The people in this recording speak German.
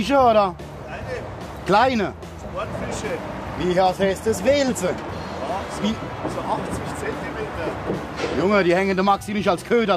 Fische oder? Kleine. Kleine? Sportfische. Wie heißt das Wälze? Ja, so, Wie? so 80 cm. Junge, die hängen der Maxi nicht als Köder